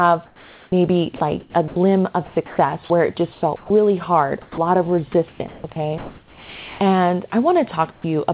have maybe like a glim of success where it just felt really hard, lot of resistance. Okay. And I want to talk to you